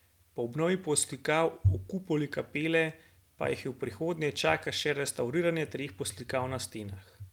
Po obnovi poslikav v kupoli kapele pa jih v prihodnje čaka še restavriranje treh poslikav na stenah.